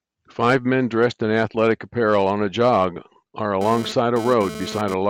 Five men dressed in athletic apparel on a jog are along side a road beside a